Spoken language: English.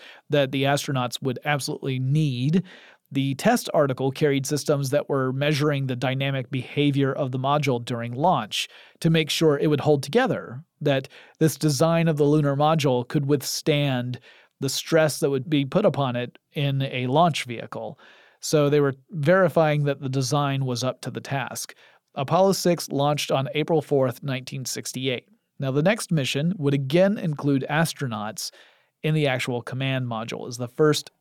that the astronauts would absolutely need, the test article carried systems that were measuring the dynamic behavior of the module during launch to make sure it would hold together, that this design of the lunar module could withstand the stress that would be put upon it in a launch vehicle. So they were verifying that the design was up to the task. Apollo 6 launched on April 4, 1968. Now, the next mission would again include astronauts in the actual command module, as the first